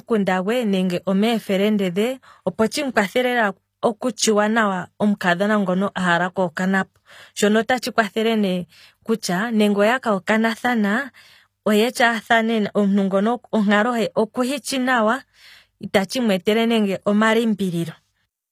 momukunda gwe nenge omeefelende dhe, opo tshimu kwathele nawa omukadhona ngono a hala okuhokana po, shono otatshi kwathele ne kutya nenge oyaka hokana thana oye tshaathane, omuntu ngono onkalo he okuhi tshi nawa, itatshi mweetele nande omalimbililo.